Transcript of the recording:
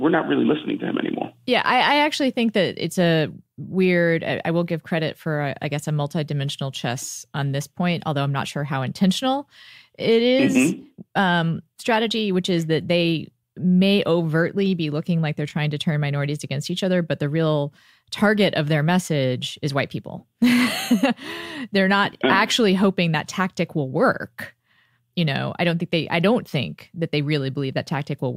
we're not really listening to him anymore. Yeah, I, I actually think that it's a weird. I, I will give credit for, a, uh, I guess, a multi-dimensional chess on this point, although I'm not sure how intentional it is. Mm-hmm. Um, strategy, which is that they may overtly be looking like they're trying to turn minorities against each other, but the real target of their message is white people. they're not actually hoping that tactic will work you know i don't think they i don't think that they really believe that tactic will